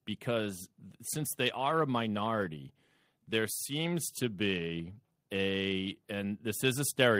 because since they are a minority, there seems to be a and this is a